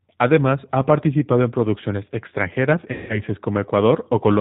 Además ha participado en producciones extranjeras países como Ecuador o